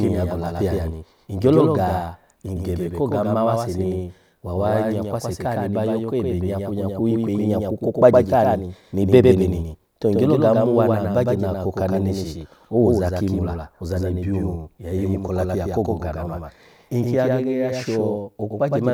kini nyya go olafiya ni, ngyelo ga, ngebekoga mawase ni wa awa nyakwase ka ni ba yoko ebe nyakwu nyakwu ikweyi nyakwu ko okpagye ka ni be ebeni ni to ngyolo ga muwa na koka neneshi owoza ki imu la, ozani byun ya yimu ko olafiya ni oma. Nki ya gege ya sho okpagye